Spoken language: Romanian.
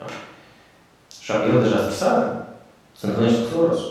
Și el deja spre seară se întâlnește cu Soros,